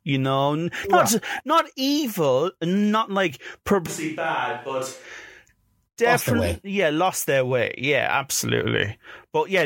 You know, not yeah. not evil, not like purposely bad, but definitely yeah lost their way yeah absolutely but yeah